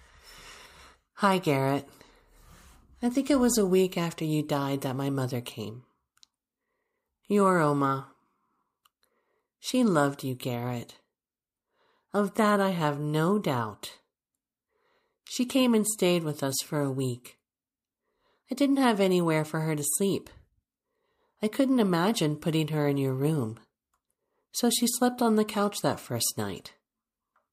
Hi, Garrett. I think it was a week after you died that my mother came. Your Oma. She loved you, Garrett. Of that I have no doubt. She came and stayed with us for a week. I didn't have anywhere for her to sleep. I couldn't imagine putting her in your room. So she slept on the couch that first night,